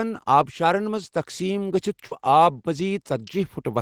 آبشارَن مَنٛز تَقسیٖم گٕژِھتھ چُھ آب مٕزیٖد ژَتجی فُٹ